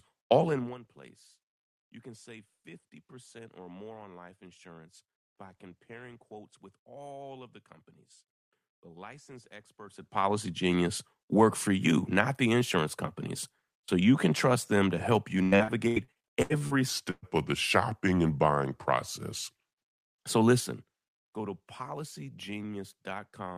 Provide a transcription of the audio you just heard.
all in one place. You can save 50% or more on life insurance by comparing quotes with all of the companies. The licensed experts at Policygenius work for you, not the insurance companies, so you can trust them to help you navigate every step of the shopping and buying process. So listen, go to policygenius.com